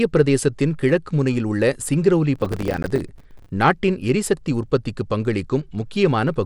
பிரதேசத்தின் கிழக்கு முனையில் உள்ள சிங்க்ரௌலி பகுதியானது நாட்டின் எரிசக்தி உற்பத்திக்கு பங்களிக்கும் முக்கியமான